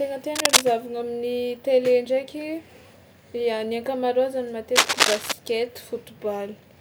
tian'olo zahavana amin'ny tele ndraiky, ia ny ankamaroazany matetika basket, football.